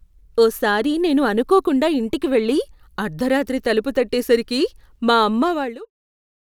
ఓసారి నేను అనుకోకుండా ఇంటికి వెళ్ళి, అర్ధరాత్రి తలుపు తట్టేసరికి మా అమ్మావాళ్ళు బిత్తరపోయారు.